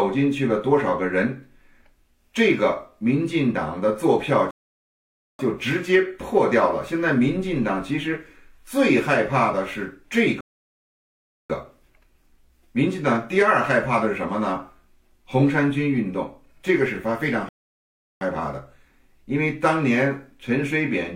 进去了多少个人，这个民进党的坐票就直接破掉了。现在民进党其实最害怕的是这个，民进党第二害怕的是什么呢？红衫军运动，这个是他非常害怕的，因为当年陈水扁